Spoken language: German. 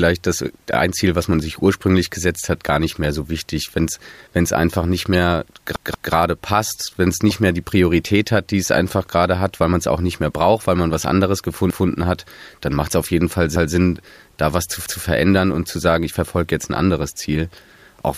vielleicht das ein Ziel, was man sich ursprünglich gesetzt hat, gar nicht mehr so wichtig. Wenn es einfach nicht mehr gerade passt, wenn es nicht mehr die Priorität hat, die es einfach gerade hat, weil man es auch nicht mehr braucht, weil man was anderes gefunden hat, dann macht es auf jeden Fall Sinn, da was zu verändern und zu sagen, ich verfolge jetzt ein anderes Ziel, auch